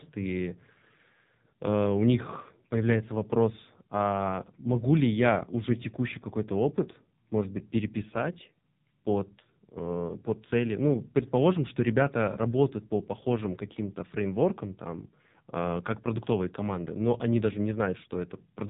и э, у них появляется вопрос, а могу ли я уже текущий какой-то опыт, может быть, переписать под, э, под цели? Ну, предположим, что ребята работают по похожим каким-то фреймворкам, там, Э, как продуктовые команды, но они даже не знают, что это